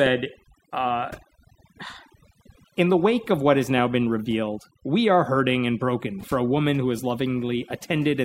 said, uh, in the wake of what has now been revealed, we are hurting and broken for a woman who has lovingly attended